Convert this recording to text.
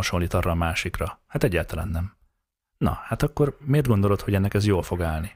hasonlít arra a másikra? Hát egyáltalán nem. Na, hát akkor miért gondolod, hogy ennek ez jól fog állni?